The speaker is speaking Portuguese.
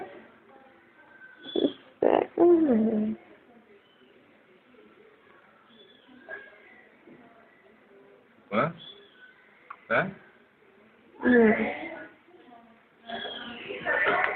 Ta? M